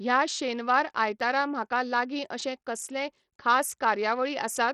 ह्या शेनवार आयतारा म्हाका लागीं अशे कसलेय खास कार्यावळी आसात?